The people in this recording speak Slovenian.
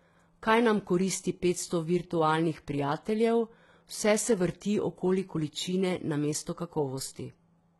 Kaj nam koristi petsto virtualnih prijateljev, vse se vrti okoli količine namesto kakovosti!